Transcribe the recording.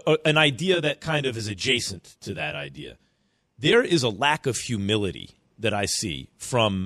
uh, an idea that kind of is adjacent to that idea. There is a lack of humility that I see from